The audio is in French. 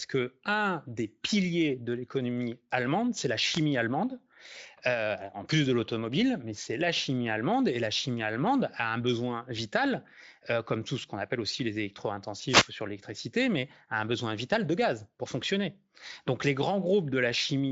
que un des piliers de l'économie allemande, c'est la chimie allemande. Euh, en plus de l'automobile, mais c'est la chimie allemande, et la chimie allemande a un besoin vital, euh, comme tout ce qu'on appelle aussi les électro-intensifs sur l'électricité, mais a un besoin vital de gaz pour fonctionner. Donc les grands groupes de la chimie